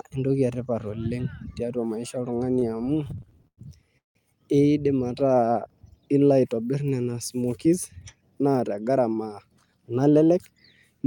entoki etipat oleng tiatua maisha oltung'ani amu, idim ataa ilo aitobir nena smokies, naa te garama nalelek,